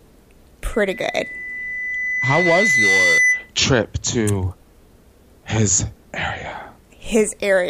pretty good. How was your trip to his area? His area